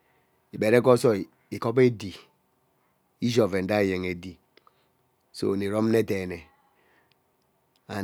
igbere gee ozoi igat edi ishi oren gee eyen edi so ini romne deene and